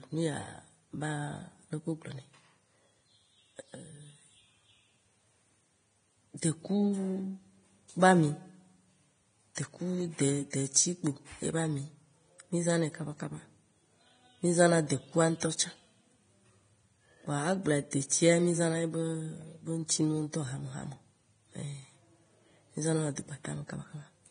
nuya ba leke wo gblɔ nɛ? deku ba mi, deku, detikpo ye be ami, mì zãnɛ kaba kaba, mì zãna dekua ŋtɔ tsã, kpoa agblɔe, detia mìzãna ye be ŋtinuwo ŋtɔ hame, hame. Mì zãnawo le adokpata me kaba kaba.